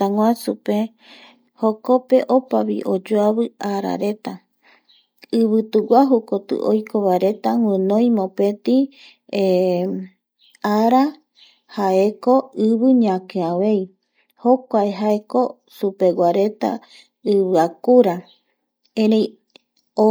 tëtäguasusupe jokope opavi oyoavi arareta ivituguaju koti oiko vaereta guinoi ara jaeko ivi ñakiavei jokuae jaekosupeguareta iviakura erei